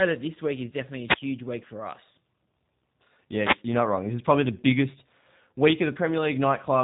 that this week is definitely a huge week for us. Yeah, you're not wrong. This is probably the biggest week of the Premier League nightclub